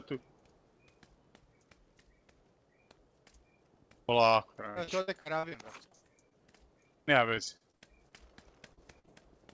tu. Polako, Evo ti ode karabijem. brate. Nema vezi.